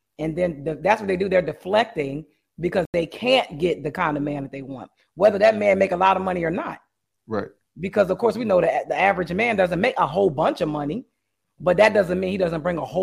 And then the, that's what they do. They're deflecting because they can't get the kind of man that they want, whether that man make a lot of money or not. Right. Because of course we know that the average man doesn't make a whole bunch of money, but that doesn't mean he doesn't bring a whole